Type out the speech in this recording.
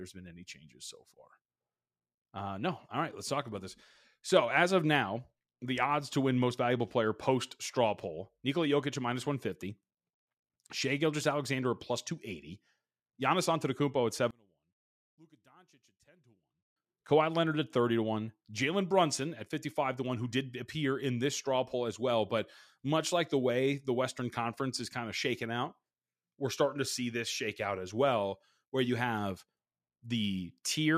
there's been any changes so far. Uh, no. All right, let's talk about this. So, as of now, the odds to win most valuable player post straw poll Nikola Jokic at minus 150, Shai Gilgeous-Alexander at plus 280, Giannis Antetokounmpo at 7 to 1, Luka Doncic at 10 to 1, Kawhi Leonard at 30 to 1, Jalen Brunson at 55 to 1, who did appear in this straw poll as well. But much like the way the Western Conference is kind of shaken out, we're starting to see this shake out as well, where you have the tier